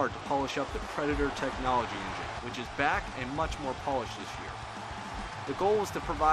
to polish up the Predator technology engine, which is back and much more polished this year. The goal was to provide